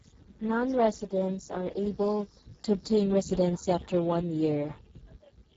Non-residents are able to obtain residency after one year.